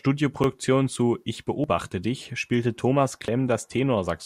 Studioproduktion zu "Ich beobachte Dich" spielte Thomas Klemm das Tenorsaxophon.